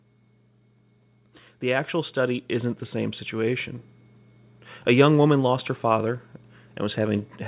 The actual study isn't the same situation. A young woman lost her father and was having